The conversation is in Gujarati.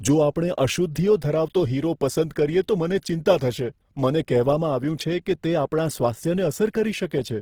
જો આપણે અશુદ્ધિઓ ધરાવતો હીરો પસંદ કરીએ તો મને ચિંતા થશે. મને કહેવામાં આવ્યું છે કે તે આપણા સ્વાસ્થ્યને અસર કરી શકે છે.